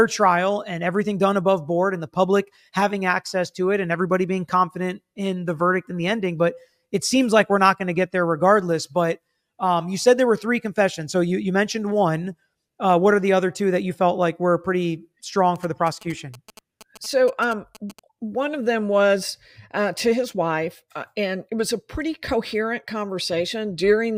trial and everything done above board, and the public having access to it, and everybody being confident in the verdict and the ending. But it seems like we're not going to get there regardless. But um, you said there were three confessions, so you you mentioned one. Uh, what are the other two that you felt like were pretty strong for the prosecution? So um, one of them was uh, to his wife, uh, and it was a pretty coherent conversation during